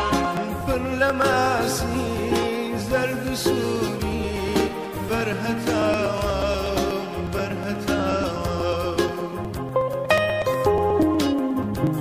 لما